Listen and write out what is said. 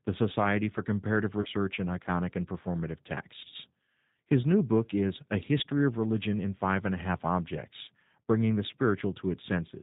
the Society for Comparative Research in Iconic and Performative Texts. His new book is A History of Religion in Five and a Half Objects Bringing the Spiritual to Its Senses.